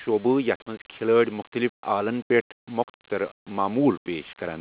شعبہٕ یتھ مَنٛز کِھلٲڑۍ مُختٕلِف آلن پٮ۪ٹھ موختصر معموٗل پیش کَران